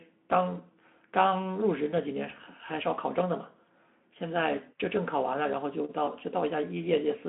刚刚入职那几年还还是要考证的嘛。现在这证考完了，然后就到就到一家业业界私